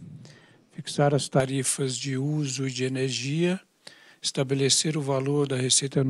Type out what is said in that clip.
Fixar as tarifas de uso e de energia, estabelecer o valor da receita